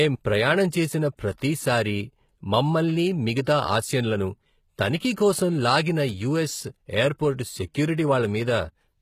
మేం ప్రయాణం చేసిన ప్రతిసారీ మమ్మల్ని, మిగతా ఆసియన్లను తనిఖీ కోసం లాగిన యుఎస్ ఎయిర్పోర్ట్ సెక్యూరిటీ వాళ్ళ మీద